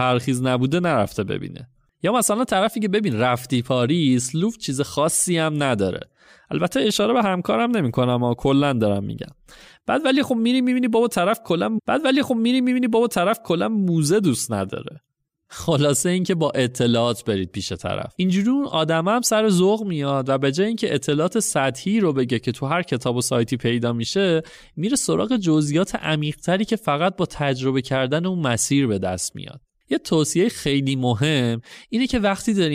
سهرخیز نبوده نرفته ببینه یا مثلا طرفی که ببین رفتی پاریس لوفت چیز خاصی هم نداره البته اشاره به همکارم نمیکنم اما کلا دارم میگم بعد ولی خب میری میبینی بابا طرف کلا موزه دوست نداره خلاصه اینکه با اطلاعات برید پیش طرف اینجوری اون آدم هم سر ذوق میاد و به جای اینکه اطلاعات سطحی رو بگه که تو هر کتاب و سایتی پیدا میشه میره سراغ جزئیات عمیقتری که فقط با تجربه کردن اون مسیر به دست میاد یه توصیه خیلی مهم اینه که وقتی دارین